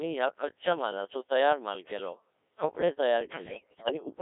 ह्या कच्च्या म्हालाचो तयार म्हाल केलो, कपडे तयार केले, आनी